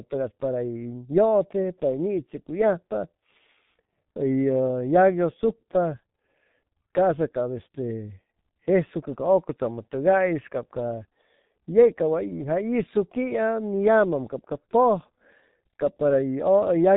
para tey yute para nitsecuy ajpa uy yag guiushucpa casa cab este jesucu ca ucutsamu tugay yeiy jay isuquiam yaam ca ca puj